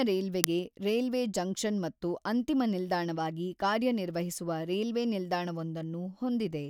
ರೈಲ್ವೆಗೆ railway junction ಮತ್ತು ಅಂತಿಮ ನಿಲ್ದಾಣವಾಗಿ ಕಾರ್ಯನಿರ್ವಹಿಸುವ ರೈಲ್ವೆ ನಿಲ್ದಾಣವೊಂದನ್ನು ಹೊಂದಿದೆ.